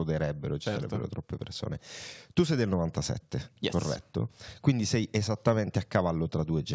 esploderebbero, ci certo. sarebbero troppe persone. Tu sei del 97, yes. corretto? Quindi sei esattamente a cavallo tra due